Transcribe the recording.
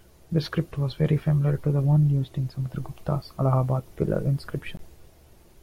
The script was very similar to the one used in Samudragupta's Allahabad Pillar inscription.